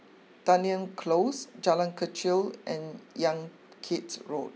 Dunearn close Jalan Kechil and Yan Kit Road